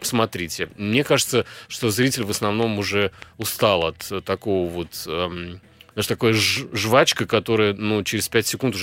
посмотрите. Мне кажется, что зритель в основном уже устал от такого вот... Э, даже такая жвачка, которая, ну, через 5 секунд уже